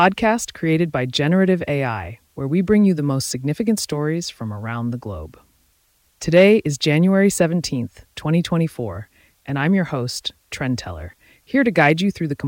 podcast created by Generative AI, where we bring you the most significant stories from around the globe. Today is January 17th, 2024, and I'm your host, Trendteller, here to guide you through the